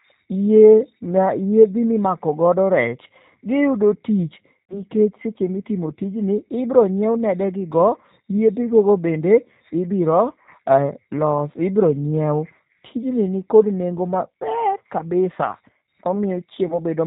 yiedhi mimako godo rech, giyudo tich nikech seche mitimo tijini ibiro nyiew nede gigo. Yiethigogo bende ibiro nyiew. Tijni ni kod nengo maber kabisa. Omiyo chiemo bedo